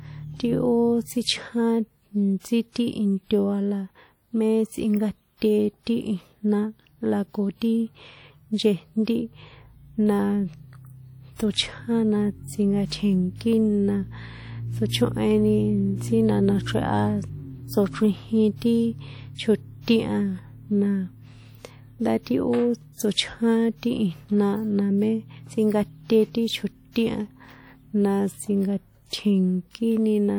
ti ó tsíchján intsí ti into a la mé tsꞌinkate ti ijna la ko ti nchejntí, na tsochján na tsi̱nkatjie̱nkíni na tsochóni intsí na nachreha tsochrijin ti chjotín a na, ndá ti ó tsochján ti ijna na mé tsꞌinkaté ti chjotín a na tsi̱nkatjienkíni na.